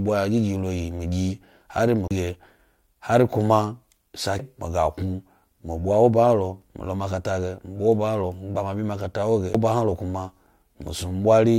ɓwa ynaɗyi lo yiɗyi hari mi ge hari kuma salhe mi ga knu mi ɓwa wo ba hna ho mi gba makata wo ge, mi kna ma bi makatawo ge, ba hna lo kuma mi snu ɓwari